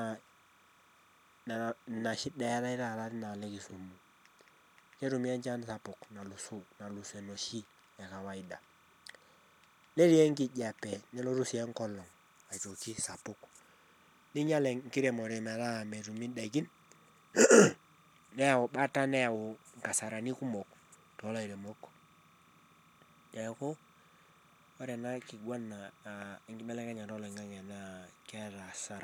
ina inshida eaatae taata tenialo ekisumu. Ketumi enchan sapuk nalusoo, nalus enoshi ekawaida. Netii enkijape, nelotu sii enkolong aitoki sapuk. Neinyal enkiremore metaa metumi indaikin, neyau ibata, neyau inkasarani kumok too ilairemok. Neaku ore ena nkiguana enkibelekenyata eloing'ang'e naa keata hasara